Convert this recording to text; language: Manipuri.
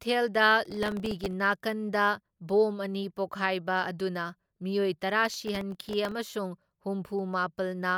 ꯀꯩꯊꯦꯜꯗ ꯂꯝꯕꯤꯒꯤ ꯅꯥꯀꯟꯗ ꯕꯣꯝ ꯑꯅꯤ ꯄꯣꯈꯥꯏꯕ ꯑꯗꯨꯅ ꯃꯤꯑꯣꯏ ꯇꯔꯥ ꯁꯤꯍꯟꯈꯤ ꯑꯃꯁꯨꯡ ꯍꯨꯝꯐꯨ ꯃꯥꯄꯜꯅ